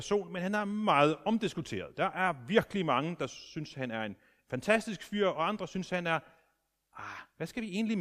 person, men han er meget omdiskuteret. Der er virkelig mange, der synes, han er en fantastisk fyr, og andre synes, han er, ah, hvad skal vi egentlig